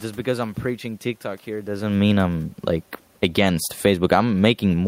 just because I'm preaching TikTok here doesn't mean I'm like against Facebook. I'm making more